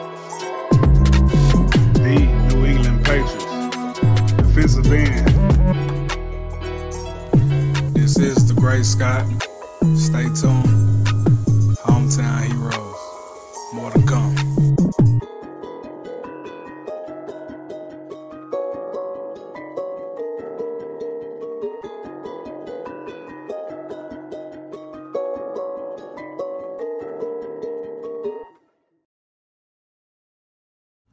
This is the Great Scott. Stay tuned. Hometown Heroes. More to come.